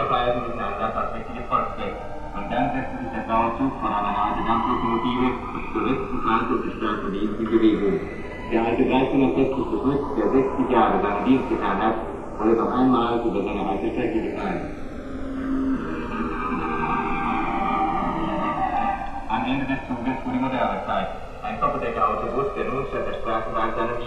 feierten diesen Anlass als wichtiges Volksfest. Und dann setzte sich der Trauerzug von einer alten Dampflokomotive zur letzten Fahrt durch die Straßen Wiens in Bewegung. Also der alte Dreistander festlich geschmückt, der 60 Jahre seinen Dienst getan hat, solle noch einmal über seine alte Strecke gefahren. Am Ende des Zuges fuhr die moderne Zeit. Ein Koppeldecker-Autobus, der nun statt der Straßenbahn seinen